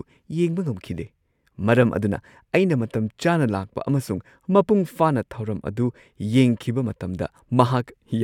ꯌꯦꯡꯕ ꯉꯝꯈꯤꯗꯦ, ꯃꯔꯝ ꯑꯗꯨꯅ ꯑꯩꯅ ꯃꯇꯝꯆꯥꯅ ꯂꯥꯛꯄ ꯑꯃꯁꯨꯡ ꯃꯄꯨꯡ ꯐꯥꯅ ꯊꯧꯔꯝ ꯑꯗꯨ ꯌꯦꯡꯈꯤꯕ ꯃꯇꯝꯗ ꯃꯍꯥꯛ